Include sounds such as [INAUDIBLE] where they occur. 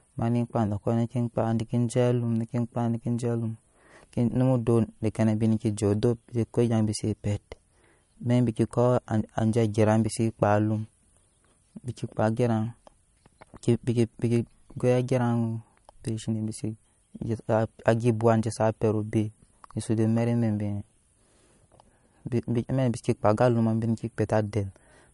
mani kpaa dɔɔkɔ mani je alumke paa nekeje alumonum odop bi neke ke odop na bi ke ko egya bise amɛk nyine bikr koo anje ageranbi se kpaa alum bike kpaa ageran bika bika goi geran bi kpaa opeshi ageran aje saa pet obe ku su zɛ met [HESITATION] bi ma bi seke kpa aga alum bi neke kpeta den